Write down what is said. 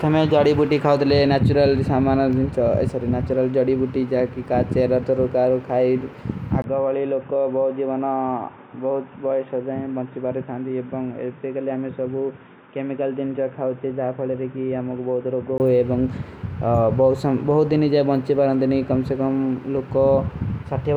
ପର୍ଥମେ ଜଡୀ ବୁଟୀ ଖାଓତେ ଲେ, ନାଚୁରଲ ଜଡୀ ବୁଟୀ ଜାକୀ କାଚେ, ରତରୋ, କାରୋ, ଖାଈ। ଆଗା ଵାଲେ ଲୋଗୋ ବହୁତ ଜୀଵନା, ବହୁତ ବହୁତ ସଜାଯେଂ, ବଂଚୀ ବାରେ ଥାଂଦୀ ଏବଂଗ। ଲୋଗୋ ସାଥ୍ଯା